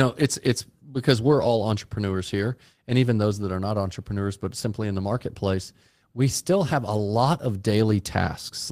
know, it's it's because we're all entrepreneurs here, and even those that are not entrepreneurs, but simply in the marketplace we still have a lot of daily tasks,